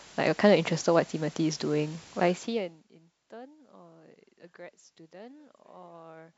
like your kind of interested what Timothy is doing what is he an intern or a grad student or